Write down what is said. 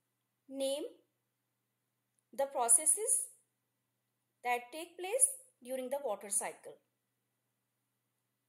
name the processes that take place during the water cycle.